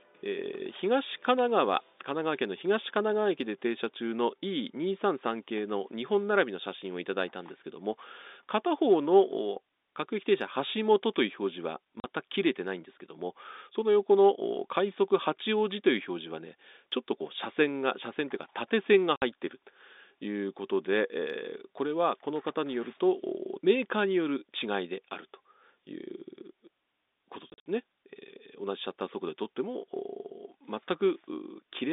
えー、東神奈川神奈川県の東神奈川駅で停車中の E233 系の2本並びの写真をいただいたんですけども片方の各駅停車橋本という表示は全く切れてないんですけどもその横の快速八王子という表示はねちょっとこう車線が車線というか縦線が入ってるということで、えー、これはこの方によるとメーカーによる違いであるということですね。え同じシャッター速度で撮っても全く切れ